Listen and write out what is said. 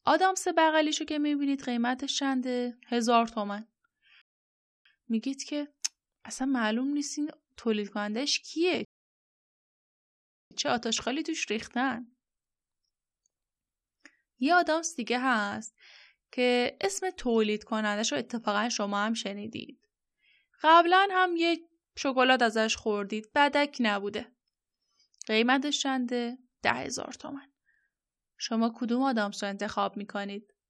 آدامس بغلیشو که میبینید قیمتش چنده هزار تومن. میگید که اصلا معلوم نیستین این تولید کیه؟ چه آتاشخالی توش ریختن؟ یه آدامس دیگه هست که اسم تولید کنندش رو اتفاقا شما هم شنیدید. قبلا هم یه شکلات ازش خوردید بدک نبوده. قیمتش چنده؟ ده هزار تومن. شما کدوم آدامس رو انتخاب میکنید؟